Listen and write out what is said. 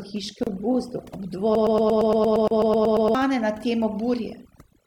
hiške v gozdu ob dvorcu, oblikovane na temo burje.